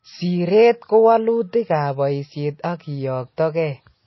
Siiret ko walutikap boisiet ak keyoktogei